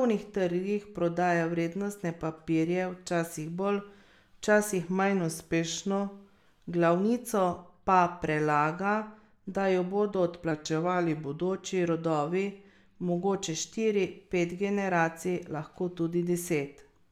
trgih prodaja vrednostne papirje, včasih bolj, včasih manj uspešno, glavnico pa prelaga da jo bodo odplačevali bodoči rodovi, mogoče štiri, pet generacij, lahko tudi deset.